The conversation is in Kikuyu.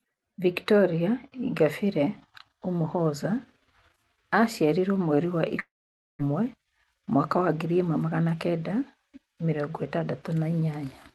Victoire Ingabire Umuhoza aciarirwo mweri wa ũmwe mwaka wa 1968.